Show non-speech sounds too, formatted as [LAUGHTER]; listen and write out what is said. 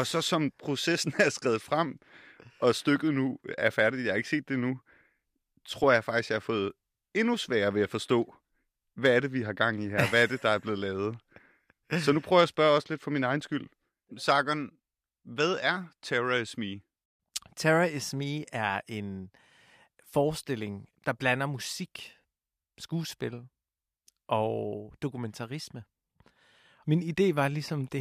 Og så som processen er skrevet frem, og stykket nu er færdigt, jeg har ikke set det nu, tror jeg faktisk, jeg har fået endnu sværere ved at forstå, hvad er det, vi har gang i her? Hvad er det, der er blevet lavet? [LAUGHS] Så nu prøver jeg at spørge også lidt for min egen skyld. Sakkeren, hvad er Terror is Me? Terror is Me er en forestilling, der blander musik, skuespil og dokumentarisme. Min idé var ligesom det